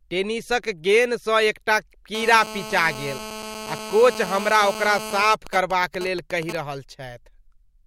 टेनिसक गेन सँ एकटा कीड़ा पिचा गेल आ कोच हमरा ओकरा साफ करबाक लेल कहि रहल छथि।